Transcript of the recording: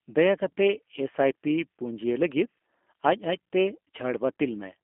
ᱫᱟᱭᱟᱠᱟᱛᱮ S I P ᱯᱩᱸᱡᱤᱭ ᱞᱟᱹᱜᱤᱫᱽ ᱟᱡᱽ ᱟᱡᱛᱮ ᱪᱷᱟᱹᱲ ᱵᱟᱹᱛᱤᱞ ᱢᱮ ᱾